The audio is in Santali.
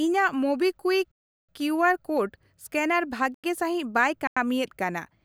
ᱤᱧᱟᱜ MobiKwik Q R code scanner ᱵᱷᱟᱜᱤ ᱥᱟᱹᱦᱤᱡ ᱵᱟᱭ ᱠᱟᱹᱢᱤᱭᱮᱫ ᱠᱟᱱᱟ,